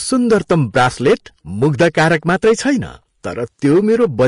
सुन्दरतम bracelet मुग्धकारक मात्रै छैन तर त्यो मेरो